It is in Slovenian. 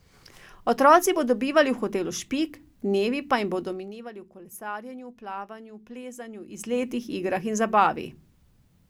Otroci bodo bivali v hotelu Špik, dnevi pa jim bodo minevali v kolesarjenju, plavanju, plezanju, izletih, igrah in zabavi.